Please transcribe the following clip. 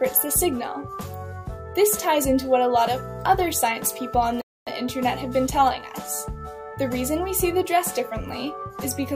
the signal. This ties into what a lot of other science people on the internet have been telling us. The reason we see the dress differently is because